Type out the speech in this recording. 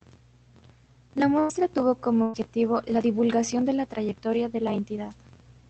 La muestra tuvo como objetivo la divulgación de la trayectoria de la entidad.